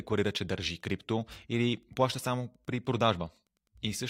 декорира, че държи крипто или плаща само при продажба? И